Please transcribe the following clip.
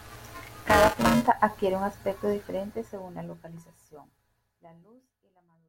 Cada planta adquiere un aspecto diferente según la localización, la luz y la madurez.